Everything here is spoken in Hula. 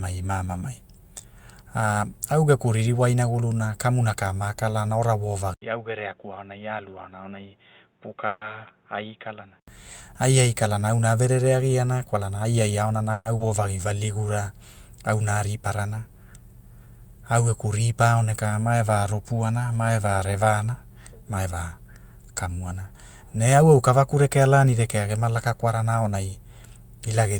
ma amamai, au geku ririwa inaguluna kamuna ka ma kalana ora vovagi, au gere aku aunai a alu aona aonai, puka, puka ai kalana, aiai kalana auna a verereagiana kwalana aiai aonana au vovagi valigura, auna a riparana, au geku ripa aoneka ma e va ropuana ma e va revana, ma e va, kamuana. Ne au aukavaku rekea lani rekea gema laka kwarana aonai. ila